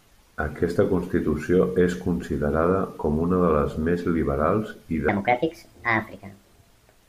Aquesta Constitució és considerada com una de les més liberals i democràtics a Àfrica.